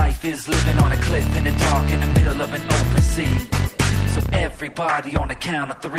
life is living on a cliff in the dark in the middle of a everybody on the count of